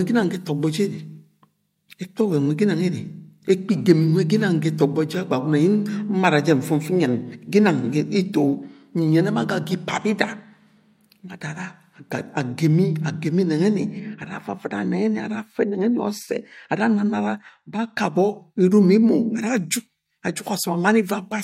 ginang ga etogbo je ere, ekpo oven nwe ginang ere, ekpo igemi nwe je agwagune yi nmaraje nfu nfi nyen ginang ito, nni nyene mo aga ga ipa bida ada ara agemi, agemi nenge-ni ara avivina nenge ni, ara afe nenge ni osse ara ananara baka ubo erom emo ara ajuk, ajuk asom amani ivie aba